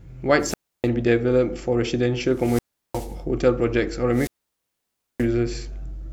white can be developed for residential hotel projects or A uses